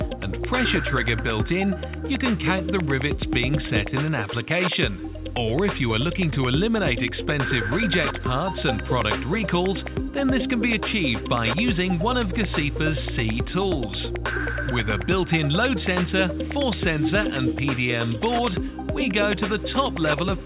and pressure trigger built in, you can count the rivets being set in an application. Or if you are looking to eliminate expensive reject parts and product recalls, then this can be achieved by using one of GESIPA's C tools. With a built-in load sensor, force sensor and PDM board, we go to the top level of